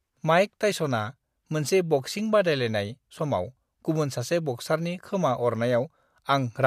mic टाइस'ना मोनसे बक्सिं बादायलायनाय समाव गुबुन सासे बक्सारनि खोमा अरनायाव आं